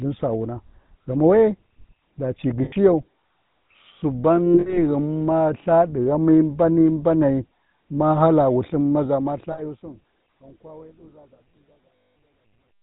Lthinasawuna, ghama we-e daci gyishiyau, Suban nighin ma Ltha ɗi ghani mabni-mbanai ma hala Wulthin maʒa ma Lthayusin ghan kwawe, ɗuʒaga ɗuʒaga dinau